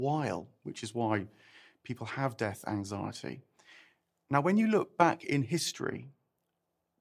while, which is why people have death anxiety. Now, when you look back in history,